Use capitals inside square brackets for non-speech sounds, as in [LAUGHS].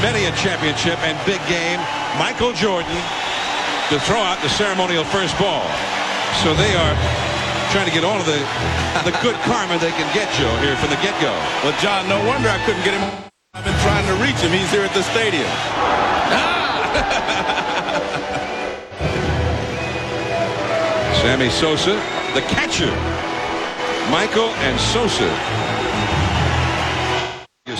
many a championship and big game, Michael Jordan, to throw out the ceremonial first ball. So they are trying to get all of the the good karma they can get you here from the get-go. Well, John, no wonder I couldn't get him been trying to reach him. He's here at the stadium. Ah! [LAUGHS] Sammy Sosa, the catcher. Michael and Sosa. Two